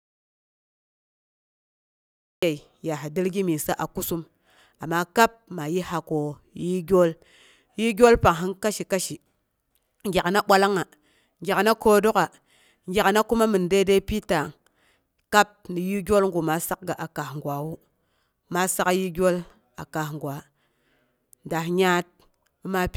piye ya he dəb gimyessa a kusum, amma kab mayisha ko yiigyol. Yii- gyol pang sɨn kashi- kashi. Gyakna ɓwallangngi gyakna kəook'a, gyakna kumu min dəidəi pyi tang. kab niyii gyolgu ma sakga a kaas gwawus. Maa sak yiigyol a kaasgwa, daah yuat mi ma pi